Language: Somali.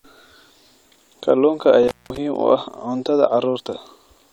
Kalluunka muhiim u ah cuntada carruurta.